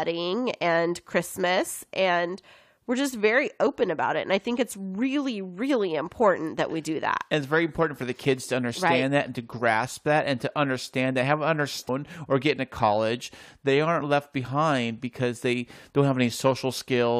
wedding and Christmas and we're just very open about it. And I think it's really, really important that we do that. And it's very important for the kids to understand right. that and to grasp that and to understand that, have understanding. own or get into college, they aren't left behind because they don't have any social skills